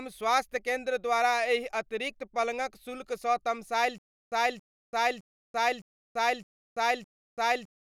स्वास्थ्य केन्द्र द्वारा एहि अतिरिक्त पलंगक शुल्कसँ तमसायल